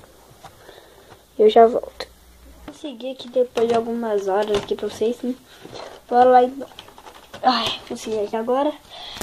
Eu já volto. Vou seguir aqui depois de algumas horas aqui pra vocês, né? Bora lá e... Então. Ai, consegui aqui agora.